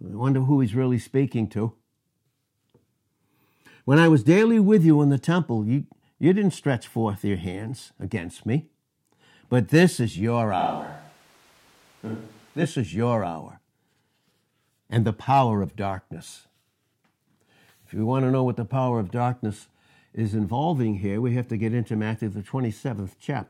I wonder who he's really speaking to. When I was daily with you in the temple, you, you didn't stretch forth your hands against me, but this is your hour. this is your hour and the power of darkness. If you want to know what the power of darkness is involving here, we have to get into Matthew, the 27th chapter.